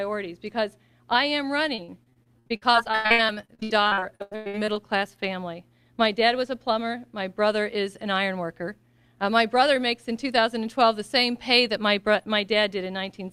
priorities because I am running because I am the daughter of a very middle class family. My dad was a plumber, my brother is an iron worker. Uh, my brother makes in 2012 the same pay that my, my dad did in